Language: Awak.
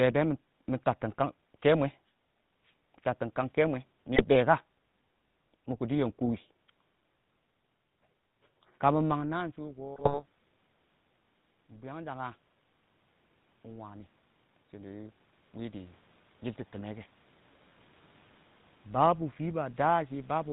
bɛɛ bɛ mɪ tabtin kang kɛ mwɛ mɪ bɛɛ kə mʊ kiɪdɪ yan kɔ wɪɪn kə mang naan shuko ingbwiyangshan nga ingwani ingshidɔ wɪdɪ yiltɔ tɪmmɛ kɛ fɪ ba daa shɪ